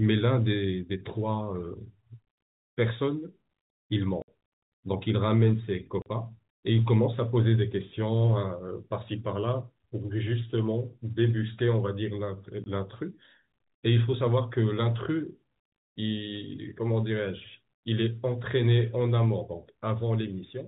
Mais l'un des, des trois euh, personnes il ment. Donc, il ramène ses copains et il commence à poser des questions euh, par-ci, par-là pour justement débusquer, on va dire, l'intr- l'intrus. Et il faut savoir que l'intrus, il, comment dirais-je, il est entraîné en amont, donc avant l'émission.